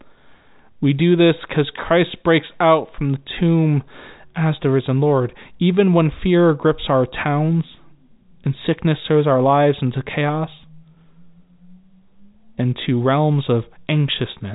We do this because Christ breaks out from the tomb as the risen Lord. Even when fear grips our towns and sickness throws our lives into chaos, into realms of anxiousness.